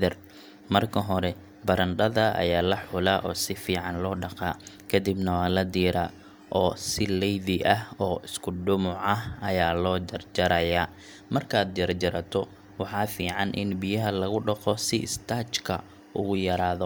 Marka hore, barandhada ayaa la xulaa oo si fiican loo dhaqaa. Kadibna waa la diiraa, oo si leydi ah oo isku dhumuc ah ayaa loo jar-jarayaa. Markaad jarjarto, waxaa fiican in biyaha lagu dhaqo si starch ka u yaraado,